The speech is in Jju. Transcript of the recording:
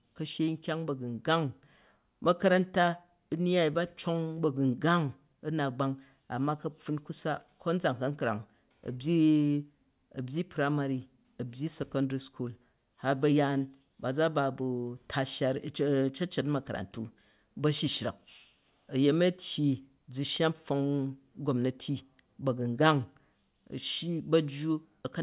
kashei nkyang ba gungan makaranta ba cong bagungan u̱ nat gbang annu a ka̱pfum kasa karzan ka̱nkrang abyyi primary a byyi secondary school hat ba yaan, ba za ba ba taciaryi bu acecet maka rantu bashishra̱k. A̱yemi a̱ tyyi zu̱ shya npfong gomnati ba̱gu̱ngam. U̱ shyi ba̱jju ba a̱ ka